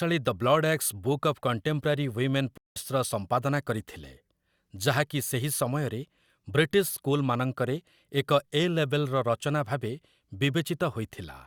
'The Bloodaxe book of contemporary women ପୋଏଟ୍ସ୍'ର ସମ୍ପାଦନା କରିଥିଲେ, ଯାହାକି ସେହି ସମୟରେ ବ୍ରିଟିଶ୍ ସ୍କୁଲମାନଙ୍କରେ ଏକ 'ଏ ଲେବଲ୍'ର ରଚନା ଭାବେ ବିବେଚିତ ହୋଇଥିଲା ।